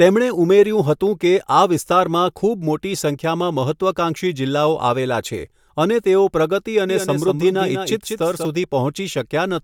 તેમણે ઉમેર્યું હતું કે, આ વિસ્તારમાં ખૂૂબ મોટી સંખ્યામાં મહત્ત્વાકાંક્ષી જિલ્લાઓ આવેલા છે અને તેઓ પ્રગતી અને સમૃદ્ધિના ઇચ્છિત સ્તર સુધી પહોંચી શક્યા